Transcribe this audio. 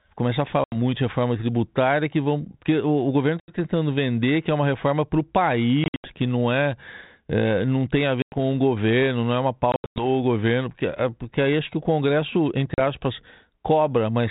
começar a falar muito de reforma tributária, que vão. Porque o, o governo está tentando vender que é uma reforma para o país, que não é, é, não tem a ver o um governo, não é uma pauta do governo, porque, é, porque aí acho que o Congresso, entre aspas, cobra mais